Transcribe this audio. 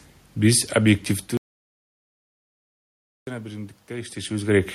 Биз объективдүү, жана биримдикте иштешибиз керек.